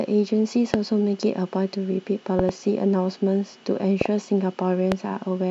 the agencies also make it a point to repeat policy announcements to ensure Singaporeans are aware